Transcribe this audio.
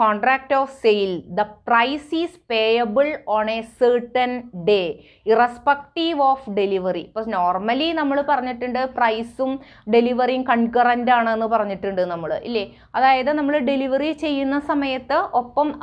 contract of sale the price is payable on a certain day irrespective of delivery ഇപ്പോൾ normally നമ്മൾ പറഞ്ഞിട്ടുണ്ട് പ്രൈസും ഡെലിവറിയും കൺകറൻ്റ് ആണെന്ന് പറഞ്ഞിട്ടുണ്ട് നമ്മൾ ഇല്ലേ അതായത് നമ്മൾ ഡെലിവറി ചെയ്യുന്ന സമയത്ത് ഒപ്പം